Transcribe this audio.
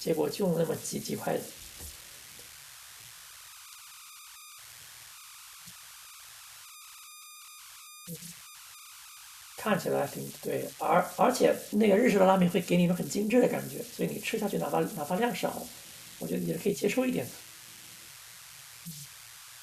结果就那么几几筷子，看起来挺对，而而且那个日式的拉面会给你一种很精致的感觉，所以你吃下去哪怕哪怕量少，我觉得也是可以接受一点的。